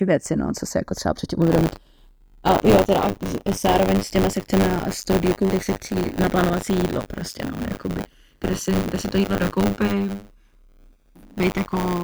věci, no, co se jako třeba předtím uvědomit, a jo, teda a zároveň s těma sekcemi, s tou dílkou těch sekcí naplánovat si jídlo prostě, no, jakoby, kde si, kde si to jídlo dokoupím, být jako